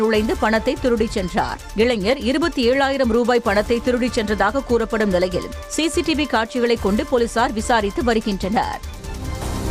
நுழைந்து பணத்தை திருடிச் சென்றார் இளைஞர் இருபத்தி ஏழாயிரம் ரூபாய் பணத்தை திருடிச் சென்றதாக கூறப்படும் நிலை நிலையில் சிசிடிவி காட்சிகளை கொண்டு போலீசார் விசாரித்து வருகின்றனர்